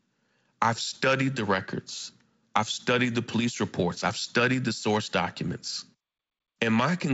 I've studied the records. I've studied the police reports. I've studied the source documents. And my